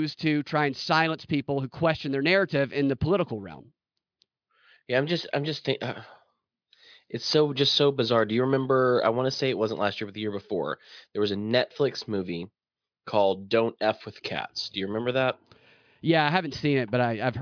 to try and silence people who question their narrative in the political realm. Yeah, I'm just, I'm just thinking. Uh, it's so just so bizarre. Do you remember? I want to say it wasn't last year, but the year before, there was a Netflix movie called "Don't F with Cats." Do you remember that? Yeah, I haven't seen it, but I, have